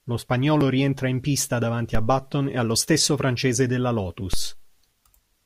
Lo spagnolo rientra in pista davanti a Button e lo stesso francese della Lotus.